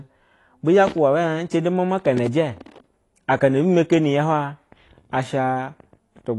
bizha kuba kube hie nriba dema kana na je, akama ebi makeni ijya huwaye asha